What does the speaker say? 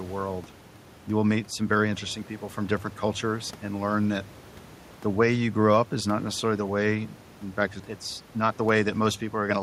world. You will meet some very interesting people from different cultures and learn that the way you grew up is not necessarily the way. In fact, it's not the way that most people are going to